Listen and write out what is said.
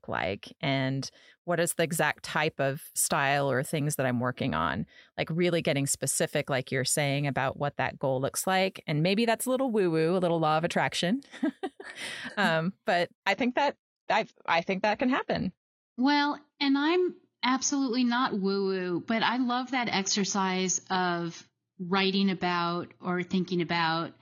like? And what is the exact type of style or things that I'm working on? Like, really getting specific, like you're saying, about what that goal looks like. And maybe that's a little woo woo, a little law of attraction. um, but I think that. i I think that can happen. Well, and I'm absolutely not woo woo, but I love that exercise of writing about or thinking about